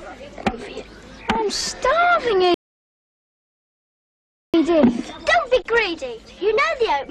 I'm starving, Edith. Don't be greedy. You know the